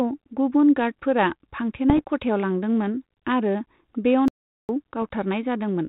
गुबुन गार्डफोरा फांथेनाय खथायाव लांदोंमोन आरो बेअन्तखौ गावथारनाय जादोंमोन।